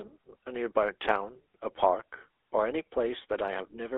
a nearby town, a park, or any place that I have never